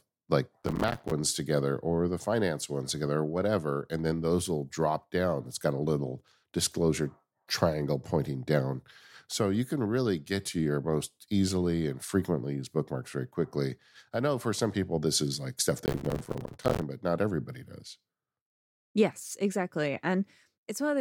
like the Mac ones together or the finance ones together or whatever. And then those will drop down. It's got a little disclosure triangle pointing down. So you can really get to your most easily and frequently used bookmarks very quickly. I know for some people this is like stuff they've known for a long time, but not everybody does. Yes, exactly. And it's one of